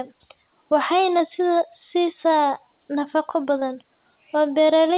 waxayna siisaa nafaqo badan oo beeraleydu